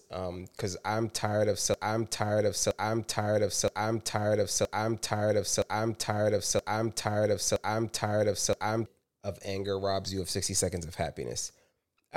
because um, I'm tired of celebrating of anger robs you of 60 seconds of happiness